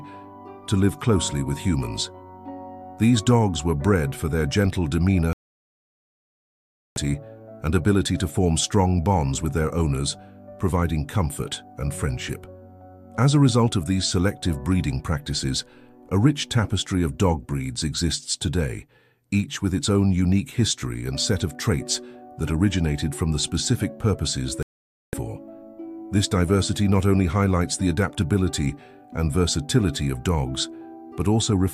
to live closely with humans. These dogs were bred for their gentle demeanor, sensitivity, and ability to form strong bonds with their owners, providing comfort and friendship. As a result of these selective breeding practices, a rich tapestry of dog breeds exists today, each with its own unique history and set of traits that originated from the specific purposes they for. This diversity not only highlights the adaptability and versatility of dogs, but also